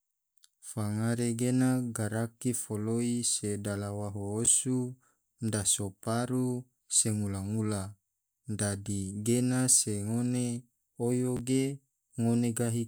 Fangare gena garaki foloi se dalawaho osu, daso paru, se ngula-ngula, dadi gena se ngone oyo ge ngone gahi